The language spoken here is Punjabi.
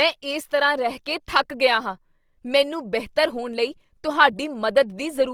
ਮੈਂ ਇਸ ਤਰ੍ਹਾਂ ਰਹਿ ਕੇ ਥੱਕ ਗਿਆ ਹਾਂ! ਮੈਨੂੰ ਬਿਹਤਰ ਹੋਣ ਲਈ ਤੁਹਾਡੀ ਮਦਦ ਦੀ